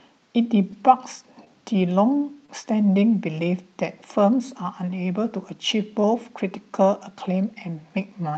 it debunks the longstanding belief that films are unable to achieve both critical acclaim and make